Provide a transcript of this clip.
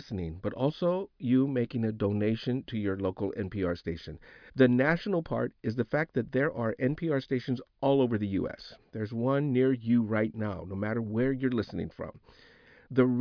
listening, but also you making a donation to your local NPR station. The national part is the fact that there are NPR stations all over the U.S. There's one near you right now, no matter where you're listening from. The